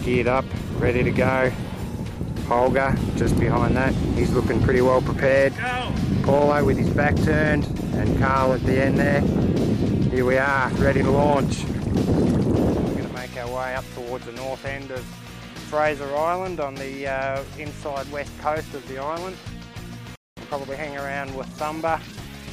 geared up, ready to go. Holger, just behind that, he's looking pretty well prepared. Paulo with his back turned, and Carl at the end there. Here we are, ready to launch. We're going to make our way up towards the north end of Fraser Island on the uh, inside west coast of the island. We'll probably hang around with Thumba